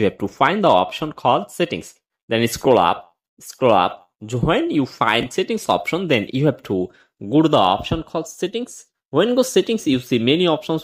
you have to find the option called settings. Then scroll up, scroll up. When you find settings option, then you have to go to the option called settings. When go settings, you see many options